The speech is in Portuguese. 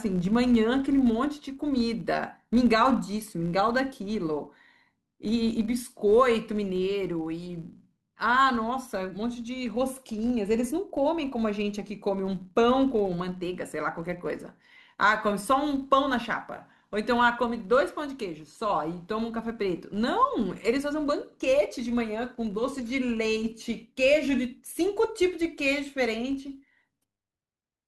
Assim, de manhã aquele monte de comida, mingau disso, mingau daquilo. E, e biscoito mineiro, e. Ah, nossa, um monte de rosquinhas. Eles não comem como a gente aqui come um pão com manteiga, sei lá, qualquer coisa. Ah, come só um pão na chapa. Ou então, ah, come dois pão de queijo só e toma um café preto. Não, eles fazem um banquete de manhã com doce de leite, queijo de cinco tipos de queijo diferente.